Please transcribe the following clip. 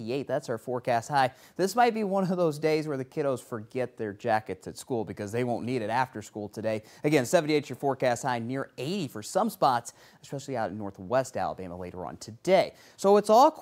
that's our forecast high. This might be one of those days where the kiddos forget their jackets at school because they won't need it after school today. Again, 78 your forecast high, near 80 for some spots, especially out in northwest Alabama later on today. So it's all